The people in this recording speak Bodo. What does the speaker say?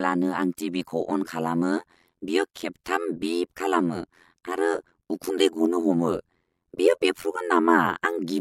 आं टि.भि.खौ अन खालामो, बियो खेबथाम बिप खालामो आरो उखुन्दै गनो हमो। बेयो बेफ्रुगोन नामा आं